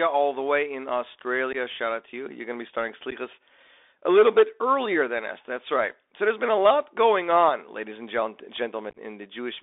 all the way in Australia. Shout out to you. You're going to be starting Slichas a little bit earlier than us. That's right. So there's been a lot going on, ladies and gentlemen, in the Jewish